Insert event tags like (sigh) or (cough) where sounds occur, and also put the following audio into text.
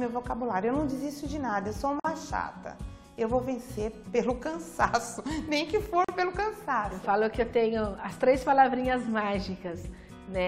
meu vocabulário. Eu não desisto de nada, eu sou uma chata. Eu vou vencer pelo (laughs) cansaço, nem que for pelo cansaço. falou que eu tenho as três palavrinhas mágicas, né?